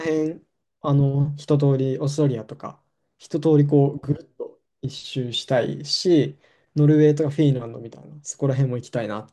辺、あの、一通り、オーストラリアとか、一通りこう、ぐるっと一周したいし、ノルウェーとかフィンランドみたいな、そこら辺も行きたいなっ